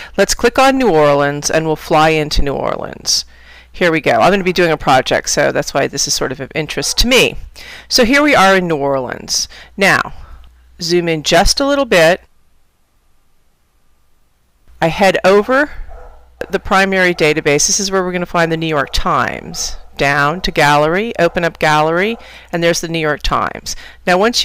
Let's click on New Orleans and we'll fly into New Orleans. Here we go. I'm going to be doing a project, so that's why this is sort of of interest to me. So here we are in New Orleans. Now, zoom in just a little bit. I head over the primary database. This is where we're going to find the New York Times down to gallery, open up gallery, and there's the New York Times. Now once